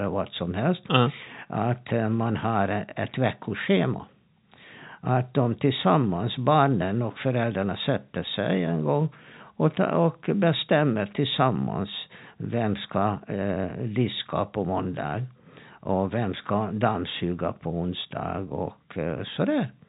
vad som helst. Mm. Att eh, man har eh, ett veckoschema. Att de tillsammans, barnen och föräldrarna, sätter sig en gång och, och bestämmer tillsammans vem ska eh, diska på måndag och vem ska dammsuga på onsdag och eh, sådär.